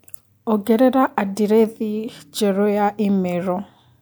ongerera andirethi njerũ ya i-mīrū